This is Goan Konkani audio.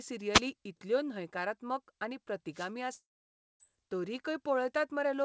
सिरियली इतल्यो न्हयकारात्मक आनी प्रतिगामी आसतात, तरीकय पळयतात मरे